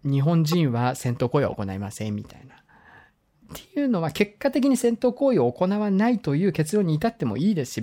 日本人は戦闘行為は行いませんみたいなっていうのは結果的に戦闘行為を行わないという結論に至ってもいいですし、